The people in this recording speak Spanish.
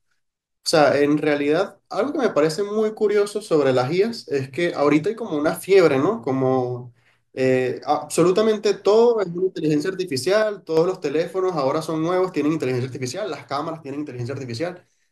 O sea, en realidad, algo que me parece muy curioso sobre las IAs es que ahorita hay como una fiebre, ¿no? Como eh, absolutamente todo es una inteligencia artificial, todos los teléfonos ahora son nuevos, tienen inteligencia artificial, las cámaras tienen inteligencia artificial.